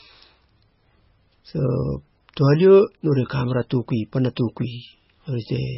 So touhalio nori e kamera tokui, pana tokui nori te